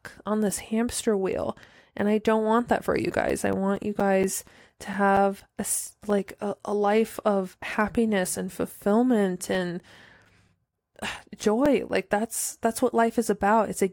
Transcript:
on this hamster wheel. And I don't want that for you guys. I want you guys to have a, like a, a life of happiness and fulfillment and joy like that's that's what life is about it's a